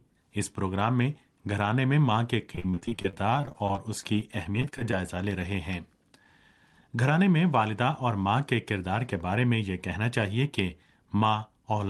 اس programme میں گھرانے میں ماں کے قیمتی کردار اور اس کی اہمیت کا جائزہ لے رہے ہیں گھرانے میں والدہ اور ماں کے کردار کے بارے میں یہ کہنا چاہیے کہ ماں اولاد